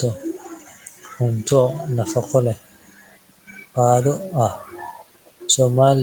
cunto nafaqo leh. Qado ahaan, Soomaalidu